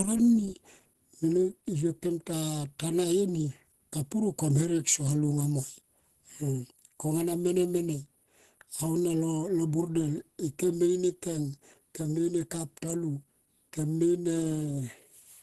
yo kem ta nai eni kapuru kom here sa lunga moi. Konga na mene mene aunga lo burdel ikem me in e keng, kem me in e kap talu kem me in e